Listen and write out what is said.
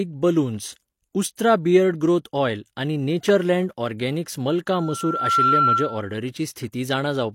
balloons, Ustraa beard growth oil आनी Natureland organics मल्का मसूर आशिल्ले म्हजे ऑर्डरीची स्थिती जाणा जावपाक